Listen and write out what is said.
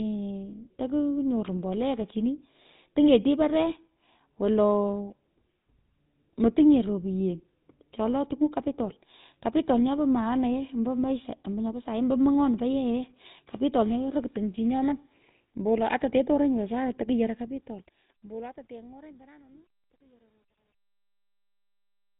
takunyoru mboleaka chini. Tiny. eti pore. wolo metinyinye ropyen cho lo tuku capital. Capital nyopo maana ye ombo miasha nyopu sah. ombo mony’onu po ye yee. capital nyo yoroi kutiny chi ombowolo ora te toronyi biashara tukuyoroi capital ombowolo ate teny’oranyi paranoni takuyoroi ropyen chjo yolonenyi kla.